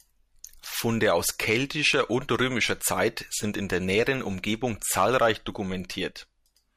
Funde aus keltischer und römischer Zeit sind in der näheren Umgebung zahlreich dokumentiert.